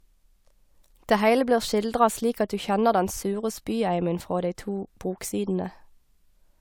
Det heile blir skildra slik at du kjenner den sure spyeimen frå dei to boksidene!